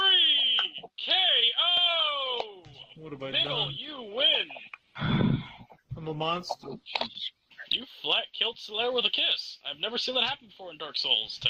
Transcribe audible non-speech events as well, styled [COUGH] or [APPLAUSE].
three. KO. What Middle, you win. [SIGHS] I'm a monster. You flat killed Solaire with a kiss. I've never seen that happen before in Dark Souls.